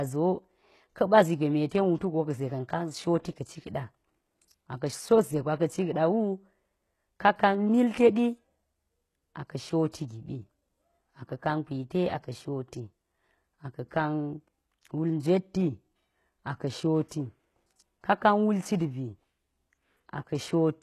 gyazi wo, ka̱ɓa zi gwe me ten wutu go ze ka̱n ka shoti ka̱ cikɗa, a ka̱ shot ze gwa ka̱ cikɗa wu, ka kan mil tedi, a ka̱ shoti giɓi, a ka̱ kan kwi teɗin a ka̱ shoti, a ka̱ kan wul jweti a ka̱ shoti, ka kan wulcit bi, a ka̱ shoti